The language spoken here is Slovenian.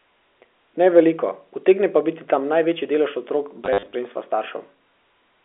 Ne veliko, utegne pa biti tam največji delež otrok brez spremstva staršev.